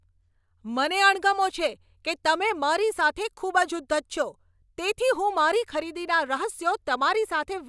મને અણગમો છે કે તમે મારી સાથે ખૂબ જ ઉદ્ધત છો, તેથી હું મારી ખરીદીના રહસ્યો તમારી સાથે